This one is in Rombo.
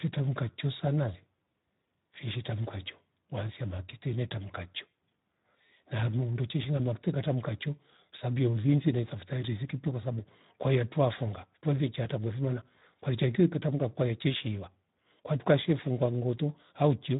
Nafitaruka cho sanare fishizi tanuka jo wan semaki kite tamka cho namuu urucheshinga makta katma kachio usambia ulinzi naitafuta riziki pwi kwasabu kwayiatwa funga tuale chatua bwe fuma na kwaichakio ngatamnga kwaiche shiva kwatu kashe funga mngoto au kio